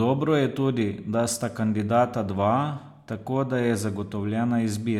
Dobro je tudi, da sta kandidata dva, tako da je zagotovljena izbira.